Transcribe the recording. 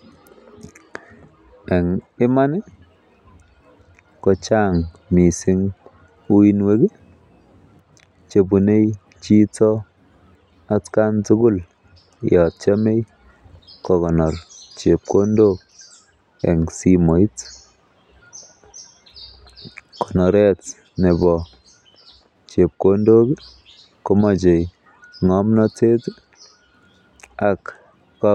En iman kochang mising uiynwek chebune chito atkan tugul yon tyeme kokonor chepkondok en simoit konoret nebo chepkondok komoche ng'omnatet ak